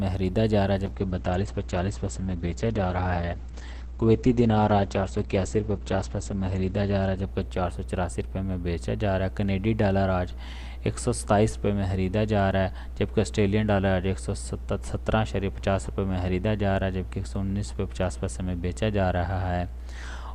में ख़रीदा जा रहा है जबकि बतालीस पे चालीस पैसे में बेचा जा रहा है कुवैती दिनार आज चार सौ इक्यासी रुपये पचास पैसे में ख़रीदा जा रहा है जबकि चार सौ चौरासी रुपये में बेचा जा रहा है कनेडी डॉलर आज एक सौ सताईस रुपये में ख़रीदा जा रहा है जबकि ऑस्ट्रेलियन डॉलर आज एक सौ सत्रह शरीर पचास रुपये में ख़रीदा जा रहा है जबकि एक सौ उन्नीस रुपये पचास पैसे में बेचा जा रहा है